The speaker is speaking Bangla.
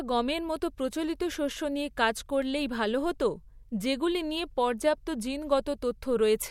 গমের মতো প্রচলিত শস্য নিয়ে কাজ করলেই ভালো হত, যেগুলি নিয়ে পর্যাপ্ত জিনগত তথ্য রয়েছে।